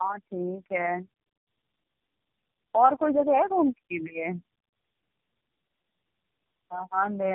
ठीक है और कोई जगह है घूमने के लिए हाँ हाँ ले